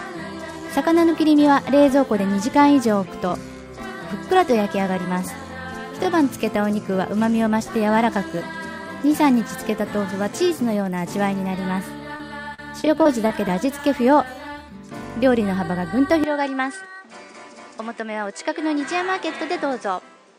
魚の切り身は冷蔵庫で2時間以上置くとふっくらと焼き上がります一晩漬けたお肉はうまみを増して柔らかく23日漬けた豆腐はチーズのような味わいになります塩麹だけで味付け不要料理の幅がぐんと広がりますお求めはお近くの日夜マーケットでどうぞ。